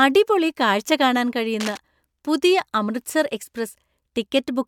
അടിപൊളി കാഴ്ച കാണാൻ കഴിയുന്ന പുതിയ 'അമൃത്സര്‍ എക്സ്പ്രസ്' ടിക്കറ്റ്